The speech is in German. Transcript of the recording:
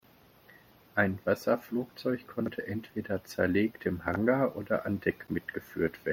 Ein Wasserflugzeug konnte entweder zerlegt im Hangar oder an Deck mitgeführt